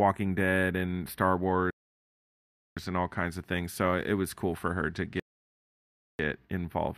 Walking Dead and Star Wars and all kinds of things. So it was cool for her to get involved